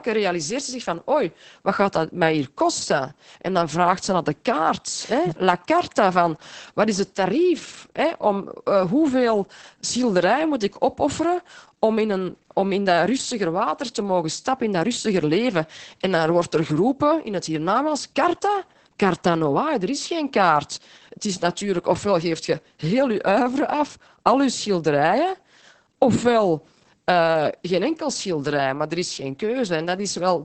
realiseert ze zich van, oei, wat gaat dat mij hier kosten? En dan vraagt ze naar de kaart, hè, la carta, van wat is het tarief? Hè, om, eh, hoeveel schilderijen moet ik opofferen om in, een, om in dat rustiger water te mogen stappen, in dat rustiger leven. En dan wordt er geroepen in het hiernamaals, Carta, Carta Noae, er is geen kaart. Het is natuurlijk, ofwel geeft je heel je uiveren af, al je schilderijen, ofwel eh, geen enkel schilderij, maar er is geen keuze. En dat is wel